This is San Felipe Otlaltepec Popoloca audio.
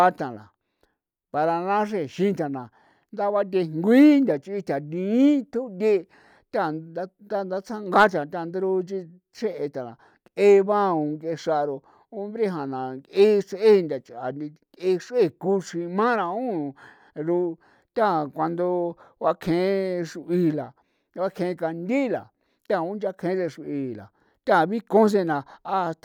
la para naa xrexithana la ndabathenkjui nthaa chita thi'i tju dee tha ndandatsanga ta ndronchee tsje'e ka eeba nguee xra ro ubee xree ee see ndacha ee xree kuxima rao ro tha cuando bakje'en xru'i la bakje'en ntha ndi la thao ndakje'en tje xru'i la thea bikon see na a